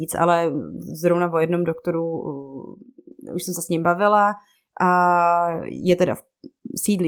víc, ale zrovna o jednom doktoru už jsem se s ním bavila a je teda v, sídlí